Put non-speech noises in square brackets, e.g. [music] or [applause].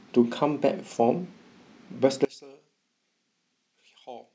to come back from Bethesda [noise] Hall